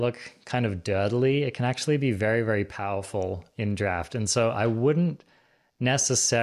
look kind of dirtily, it can actually be very, very powerful in draft. And so I wouldn't necessarily